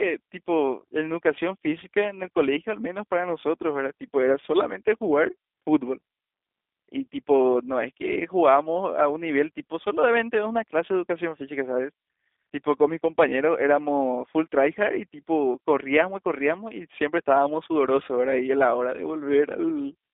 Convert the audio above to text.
tipo, en educación física en el colegio, al menos para nosotros, ¿verdad? Tipo, era solamente jugar fútbol. Y, tipo, no es que jugábamos a un nivel, tipo, solamente una clase de educación física, ¿sabes? Tipo, con mis compañeros éramos full tryhard y, tipo, corríamos y corríamos y siempre estábamos sudorosos, ¿verdad? Y a la hora de volver al